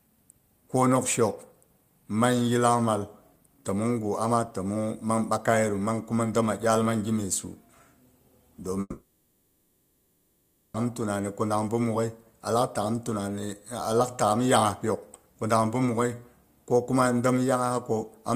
konok shok man yillangmal, timmong gu amma tommong hu mang bakayetdu mang kuma domma iyal mang gi messu, domin takhum tunani ku dangbi mwoghai alak takhim tunani alak takhim yaaspok ku dang bi mwoghai ko kuma dom yassa ko am